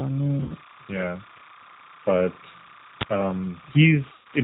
Yeah. but um, he's